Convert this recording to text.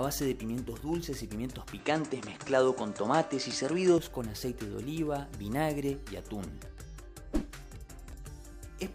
base de pimientos dulces y pimientos picantes mezclado con tomates y servidos con aceite de oliva, vinagre y atún.